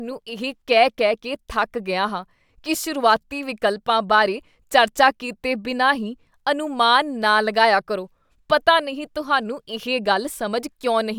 ਇਹ ਕਹਿ ਕਹਿ ਕੇ ਥੱਕ ਗਿਆ ਹਾਂ ਕੀ ਸ਼ੁਰੂਆਤੀ ਵਿਕਲਪਾਂ ਬਾਰੇ ਚਰਚਾ ਕੀਤੇ ਬਿਨਾਂ ਹੀ ਅਨੁਮਾਨ ਨਾ ਲਗਾਇਆ ਕਰੋ, ਪਤਾ ਨਹੀਂ ਤੁਹਾਨੂੰ ਇਹ ਗੱਲ ਸਮਝ ਕਿਉਂ ਨਹੀਂ